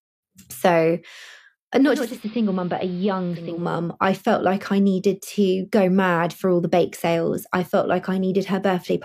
so uh, not just a single mum, but a young single mum. I felt like I needed to go mad for all the bake sales. I felt like I needed her birthday